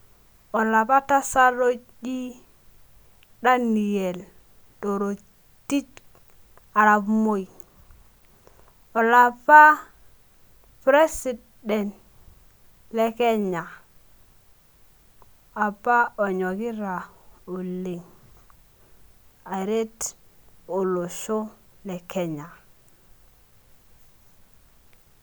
olapa tasat oji Daniel torotich arap moi. olapa president le kenya. apa onyokita olenga aret olosho le Kenya